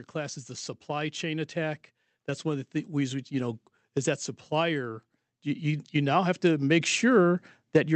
classes the supply chain attack. That's one of the ways we, you know, is that supplier, you, you, you now have to make sure that your